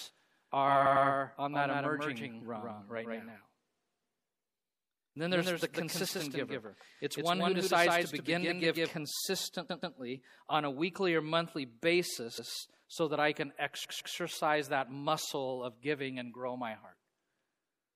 are on that emerging rung right now? And then there's the consistent giver. It's one who decides to begin to give consistently on a weekly or monthly basis so that I can exercise that muscle of giving and grow my heart.